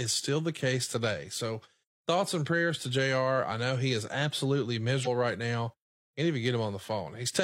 is still the case today. So, thoughts and prayers to JR. I know he is absolutely miserable right now. Can't even get him on the phone. He's